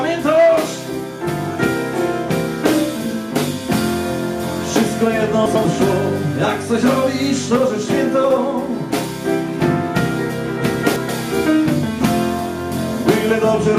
pamiętasz? Wszystko jedno co szło, jak coś robisz, to że